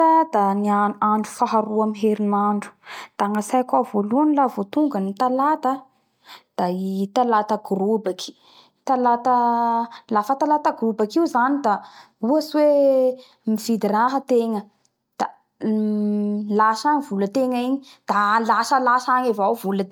da andro faharoa amy herinandro da gnatsaiko ao voalohany la vo tonga ny talata a da ny talata gorobaky talata lafa talata gorobaky io zany da ohatsy hoe mividy raha ategna da uhm da lasa lasa agny volategna igny da lasa lasa agny volategna igny da lasa lasa agny avao volategna